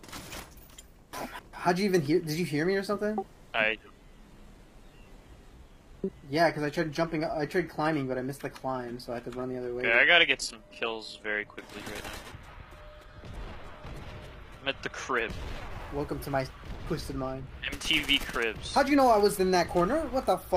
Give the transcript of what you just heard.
How'd you even hear? Did you hear me or something? I yeah, because I tried jumping, I tried climbing, but I missed the climb, so I had to run the other way. Okay, I gotta get some kills very quickly right now. I'm at the crib. Welcome to my twisted mind. MTV Cribs. How'd you know I was in that corner? What the fuck?